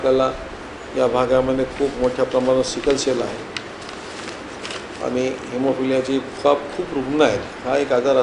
आपल्याला या भागामध्ये खूप मोठ्या प्रमाणात सेल आहे आणि हिमोफिलियाचे फार खूप रुग्ण आहेत हा एक आजार